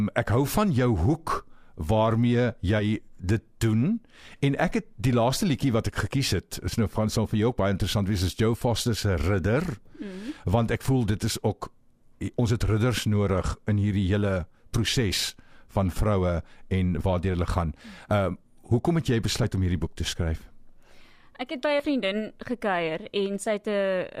um, ek hou van jou hoek waarmee jy dit doen en ek het die laaste liedjie wat ek gekies het is nou Frans sal vir jou baie interessant wees is Joe Foster se ridder mm. want ek voel dit is ook ons het ridders nodig in hierdie hele proses van vroue en waartoe hulle gaan. Ehm um, hoekom het jy besluit om hierdie boek te skryf? Ek het by vriendin gekuier en sy het 'n